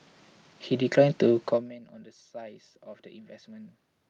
he declined to comment on the size of the investment